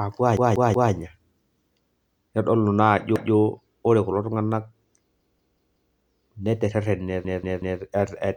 apuo anya, nitodolu najo ore kulo tung'anak naterrerrenate